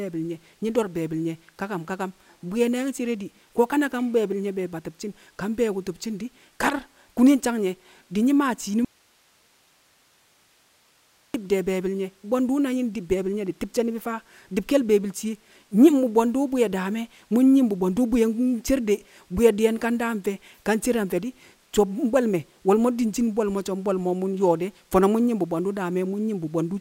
bẹẹbi̱l nye̱, nyi̱ do̱r be̱e̱bi̱l nye̱ kakam kakam Bwi̱ye̱ na yang cere di̱, kanaka mbe̱e̱bi̱l nye̱ be̱e̱ batu̱nshi̱n ka mbe̱e̱ wu̱tu̱bshi̱n di̱, kar kunen nsang nye̱, di̱ nyi̱ maa shiinum di̱b de̱ be̱e̱bi̱l nye̱, na nyi̱ ndi̱b be̱e̱bi̱l nye̱ di̱, mbwe̱ndu̱ na nyi̱ ndi̱b be̱e̱bi̱l nye̱ di̱, ti̱bshẹ ni̱bi̱ faa di̱bke̱l be̱e̱bi̱l shiye, nyi̱m bu̱ bwe̱ndu̱ bwi̱ye̱ daam e̱. Mu̱ nyi̱m bu̱ bwe̱ndu̱ bwi̱yẹ ncer de, bwi̱ye̱ di̱ye̱m ka ndaa a mfe̱ di̱, ka ncer a mfe̱ di̱, so̱ mbwe̱l me̱, wo̱lmo̱ dinshin mbo̱l mo̱ so̱ mbo̱l mo̱ mu̱ nyo̱o̱ de̱, fo̱no̱ mu̱ nyi̱m bu̱ bwe̱ndu̱ daam e̱ mu̱ nyi̱m bu̱ bwe̱ndu̱